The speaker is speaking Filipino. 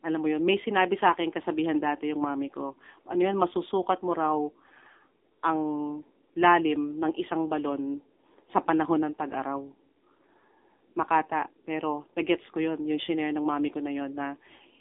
Alam mo yun, may sinabi sa akin kasabihan dati yung mami ko. Ano yun, masusukat mo raw ang lalim ng isang balon sa panahon ng tag-araw. Makata, pero nagets ko yun, yung shinare ng mami ko na yun na